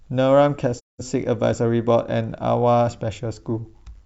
Neram Crescent Sikh Advisory Board and AWWA Special School